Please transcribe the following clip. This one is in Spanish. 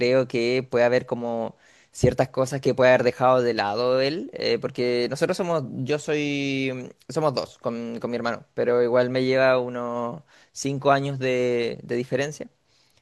creo que puede haber como ciertas cosas que puede haber dejado de lado él, eh, porque nosotros somos, yo soy, somos dos con, con mi hermano, pero igual me lleva unos cinco años de de diferencia.